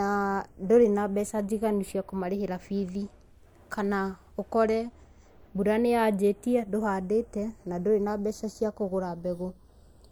na ndũrĩ na mbeca njiganu cia kũmarĩhĩra bithi, kana ũkore mbura nĩyanjĩtie, ndũhandĩte, na ndũrĩ nambeca cia kũgũra mbegũ,